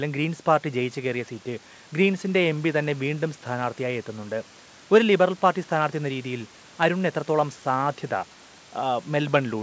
Greens party ജയിച്ചു കയറിയ seat ഗ്രീൻസിൻ്റെ M തന്നെ വീണ്ടും സ്ഥാനാർത്ഥിയായി എത്തുന്നുണ്ട് ഒരു ലിബറൽ പാർട്ടി സ്ഥാനാർത്ഥി എന്ന രീതിയിൽ അരുണിന് എത്രത്തോളം സാധ്യത മെൽബണിലുണ്ട്